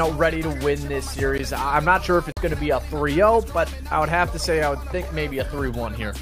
know, ready to win this series. I'm not sure if it's going to be a 3 0, but I would have to say I would think maybe a 3 1 here.